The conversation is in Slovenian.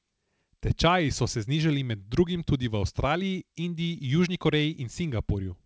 Tečaji so se znižali med drugim tudi v Avstraliji, Indiji, Južni Koreji in Singapurju.